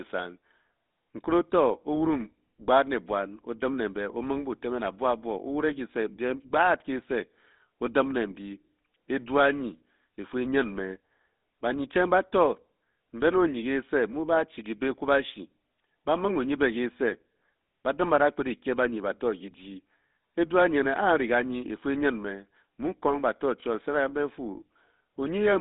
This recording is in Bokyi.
yen tor owulun bain omung odem te be ke fu pe yen me nibe le oye ke se ba muc'a ba ptade tua baned ba tor keji mu kung baned ba tor nsel kanbe pu